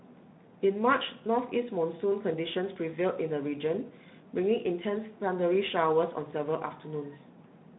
in March northeast monsoon conditions prevailed in the region bringing intense thundery showers on several afternoons